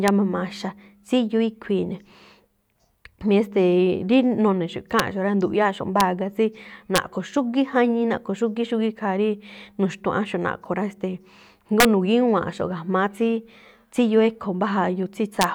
ndxáma maxa, tsíyoo íkhui̱i̱ ne̱, mí e̱ste̱e̱, rí no̱ne̱xo̱ꞌ kháanꞌxo̱ꞌ ráꞌ, nduꞌyáaxo̱ꞌ mbáa a̱ga tsí naꞌkho̱ xúgíí, jañii naꞌkho̱ xúgíí, xúgíí khaa rí nu̱xtuáꞌánxo̱ꞌ naꞌkho̱ rá, e̱ste̱e̱, jngó nu̱gíwa̱a̱nxo̱ꞌ ga̱jma̱á tsí tsíyoo ékho mbá jayu, tsí